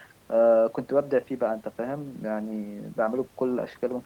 آه كنت ببدع فيه بقى أنت فاهم يعني بعمله بكل الأشكال اللي ممكن